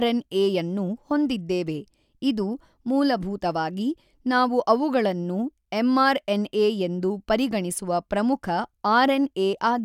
N ಎಯನ್ನು ಹೊಂದಿದ್ದೇವೆ ಇದು ಮೂಲಭೂತವಾಗಿ ನಾವು ಅವುಗಳನ್ನು ಎಂಆರ್ ಎನ್ ಎ ಎಂದು ಪರಿಗಣಿಸುವ ಪ್ರಮುಖ ಆರ್ ಎನ್ ಎ